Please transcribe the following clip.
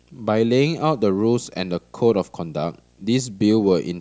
by laying out the rules and the code of conduct this Bill will in